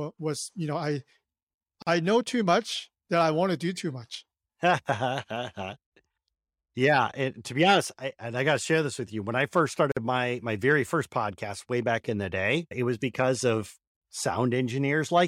was you know, I, I know too much that I want to do too much. yeah. And to be honest, I, and I got to share this with you. When I first started my, my very first podcast way back in the day, it was because of sound engineers like